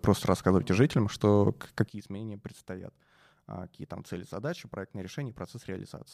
просто рассказываете жителям, что какие изменения предстоят, а, какие там цели, задачи, проектные решения, процесс реализации.